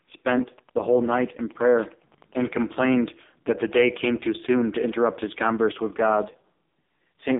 spent the whole night in prayer and complained that the day came too soon to interrupt his converse with God. St.